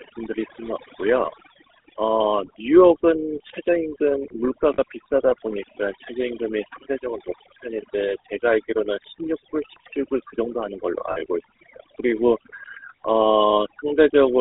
말씀드릴 수는 없고요. 어, 뉴욕은 최저임금, 물가가 비싸다 보니까 최저임금이 상대적으로 높은 편인데, 제가 알기로는 16불, 17불 그 정도 하는 걸로 알고 있습니다. 그리고, 어, 상대적으로